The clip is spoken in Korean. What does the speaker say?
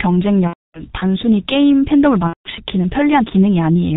경쟁력은 단순히 게임 팬덤을 만족시키는 편리한 기능이 아니에요.